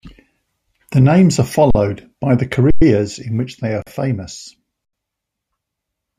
The names are followed by the careers in which they are famous.